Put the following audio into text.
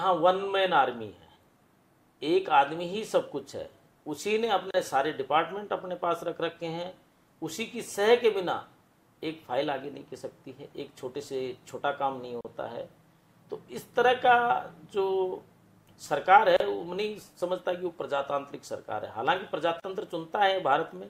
one man army है एक आदमी ही सब कुछ है उसी ने अपने सारे डिपार्टमेंट अपने पास रख रखे हैं उसी की सह के बिना एक फाइल आगे नहीं कर सकती है एक छोटे से छोटा काम नहीं होता है तो इस तरह का जो सरकार है वो नहीं समझता कि वो प्रजातांत्रिक सरकार है हालांकि प्रजातंत्र चुनता है भारत में